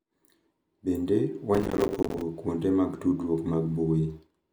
Bende, wanyalo pogo kuonde mag tudruok mag mbui